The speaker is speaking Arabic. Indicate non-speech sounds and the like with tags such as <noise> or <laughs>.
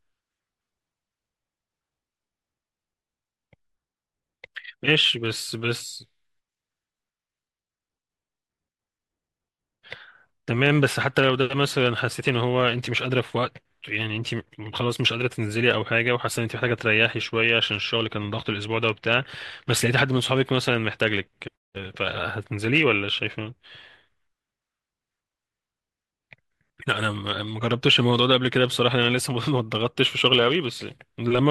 ماشي بس بس تمام بس حتى لو ده مثلا حسيتي ان هو انت مش قادره في وقت يعني انت خلاص مش قادره تنزلي او حاجه وحاسه ان انت محتاجه تريحي شويه عشان الشغل كان ضغط الاسبوع ده وبتاع بس لقيتي حد من صحابك مثلا محتاج لك آه، فهتنزلي ولا شايفه لا انا ما ما جربتش الموضوع ده قبل كده بصراحه لأن انا لسه <laughs> ما اتضغطتش في شغلي قوي بس لما